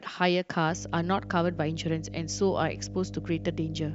hire cars are not covered by insurance and so are expose to greater danger